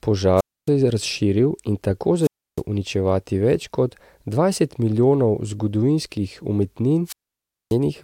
Požar je razširil in tako uničevati več kot dvajset milijonov zgodovinskih umetnin hranjenih